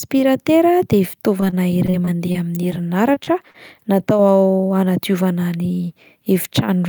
aspiratera de fitaovana iray mandeha amin'ny herinaratra natao hanadiovana ny efitrano